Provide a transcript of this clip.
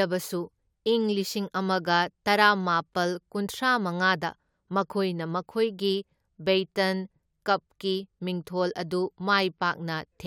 ꯏꯪ ꯂꯤꯁꯤꯡ ꯑꯃꯒ ꯇꯔꯥꯃꯥꯄꯜ ꯀꯨꯟꯊ꯭ꯔꯥꯃꯉꯥꯗ ꯃꯈꯣꯏꯅ ꯃꯈꯣꯏꯒꯤ ꯕꯦꯏꯇꯟ ꯀꯞꯀꯤ ꯃꯤꯡꯊꯣꯜ ꯑꯗꯨ ꯃꯥꯢ ꯄꯥꯛꯅ